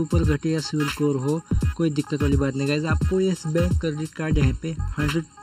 ऊपर घटिया civil score हो कोई दिक्कत वाली बात नहीं गाइज आपको येस बैंक क्रेडिट कार्ड यहाँ पे हंड्रेड